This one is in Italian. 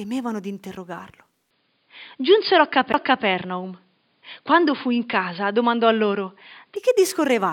temevano di interrogarlo. Giunsero a Capernaum. Quando fu in casa domandò a loro, di che discorrevate